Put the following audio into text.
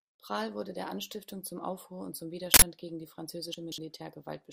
Prahl wurde der Anstiftung zum Aufruhr und zum Widerstand gegen die französische Militärgewalt